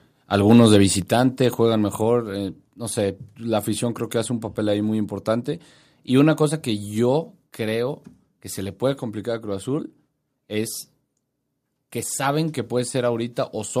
algunos de visitante juegan mejor, eh, no sé, la afición creo que hace un papel ahí muy importante. Y una cosa que yo creo que se le puede complicar a Cruz Azul es que saben que puede ser ahorita o son